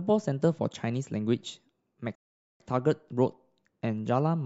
Centre For Chinese Language MacTaggart Road and Jalan